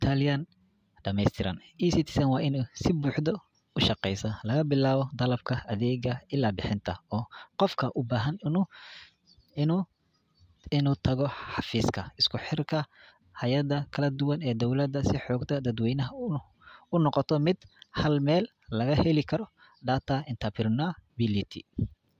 in si buxda ushaqeesa laga bilaabo dalabka adeega ilaa bixinta, oo qofka ubahan inuu tago xafiiska, isku xirka dowlada iyo dad weynaha, unoqoto mid hal meel laga heli karo.